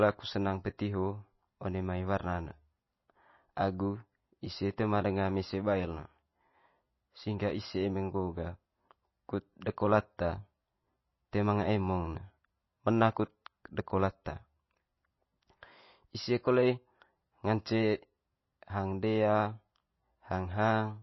aku senang peti ho one mai warna'n ne agu ise toe ma danga mese bail ne, sehingga ise eme nggo gah kut deko lata toe manga emong ne mena kut deko lata. Ise kole ngance hang dea, hang hang,